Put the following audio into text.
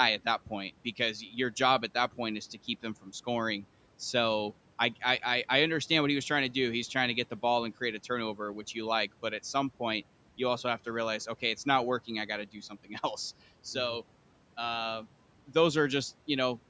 at that point because your job at that point is to keep them from scoring. So I, I, I understand what he was trying to do. He's trying to get the ball and create a turnover, which you like, but at some point you also have to realize, okay, it's not working. I got to do something else. Mm-hmm. So, mm-hmm. uh, those are just you know